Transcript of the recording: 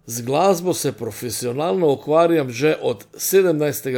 Z glasbo se profesionalno ukvarjam že od sedemnajstega